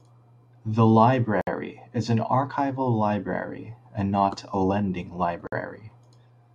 The Library is an archival library and not a lending library.